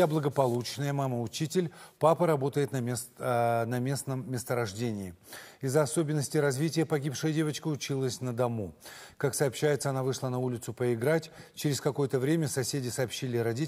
благополучная, мама учитель, папа работает на, мест, э, на местном месторождении. Из-за особенностей развития погибшая девочка училась на дому. Как сообщается, она вышла на улицу поиграть. Через какое-то время соседи Соседи сообщили родителям,